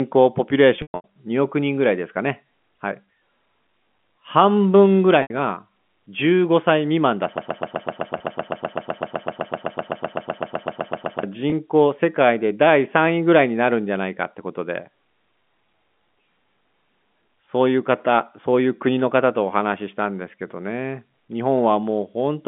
口ポピュレーション2億人ぐらいですかね。半分ぐらが15歳未満だそ人口世界で第3位ぐらいになるんじゃないかってことで、そういう方、そういう国の方とお話ししたんですけどね、日本はもう本当